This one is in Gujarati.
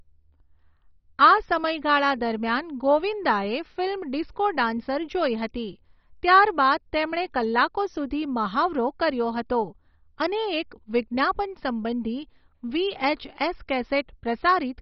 આ સમયગાળા દરમિયાન ગોવિંદાએ ફિલ્મ ડિસ્કો ડાન્સર જોઈ હતી, ત્યારબાદ તેમણે કલાકો સુધી મહાવરો કર્યો હતો અને એક વિજ્ઞાપન સંબંધી વીએચએસ કેસેટ પ્રસારિત